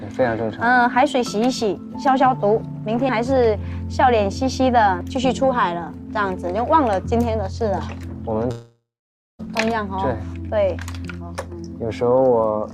非常正常。嗯，海水洗一洗，消消毒，明天还是笑脸嘻嘻的继续出海了，这样子就忘了今天的事了。我们同样哈。对对。有时候我